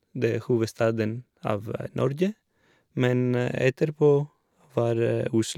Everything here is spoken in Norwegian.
det hovedstaden av Norge, men etterpå var Oslo.